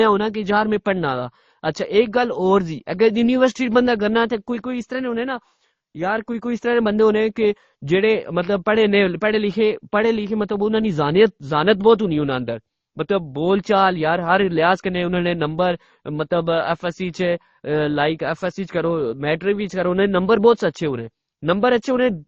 ہونا کہ یار مین پڑنا اچھا .اک گل ہور دس اگر یونیورسٹی کوئی بندا گنا تہ کوئی کوئی اس طرع نے ہونے نا یار کوئی کوئی اس طرع نے بندے ہونے کہ جیڑے پڑے لخے مطلب انا نی ذہانت ذہانت بؤ ہونی .انا اندر مطلب بول چال یا ہر لہٰذ کنہ انا نے نمبرایف ایس سی اچ لائک ایف ایس سی کرو میٹرک وچ کرو نا نمبر بوت اچھے ہونے نمبر اچھے ہونے